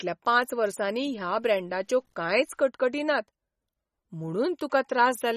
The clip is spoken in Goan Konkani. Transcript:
पांच वर्सांनी ह्या ब्रँडाच्यो कांयच कटकटी नात, म्हुणून तुका त्रास जाले